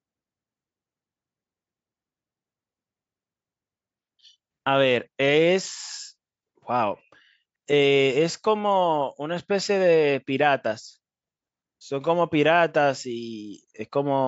A ver, es... Wow. Eh, es como una especie de piratas. Son como piratas y es como,